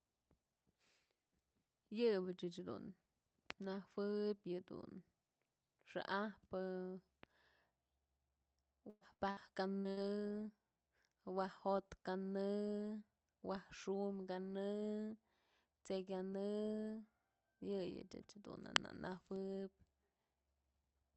Yëbë ëch dun nëjuëb yëdun xa'ajpë waj pak kanë, waj jo'ot kanë, waj xu'um kanë, t'sey kanyë yëyëch ëch jadun na nëjuëb.